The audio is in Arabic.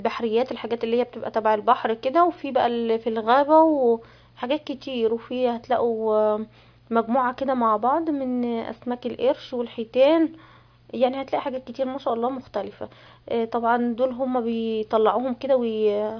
البحريات الحاجات اللي هي بتبقى تبع البحر كده وفي بقى اللي في الغابة وحاجات كتير وفي هتلاقوا آه، مجموعة كده مع بعض من أسماك القرش والحيتان يعني هتلاقي حاجات كتير ما شاء الله مختلفة آه، طبعا دول هما بيطلعوهم كده وي